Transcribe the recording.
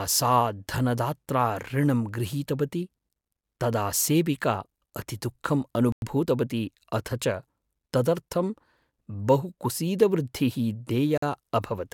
सा धनदात्रा ऋणं गृहीतवती तदा सेविका अतिदुःखम् अनुभूतवती अथ च तदर्थं बहुकुसीदवृद्धिः देया अभवत्।